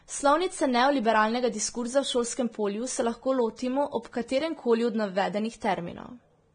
Slovnice neoliberalnega diskurza v šolskem polju se lahko lotimo ob katerem koli od navedenih terminov.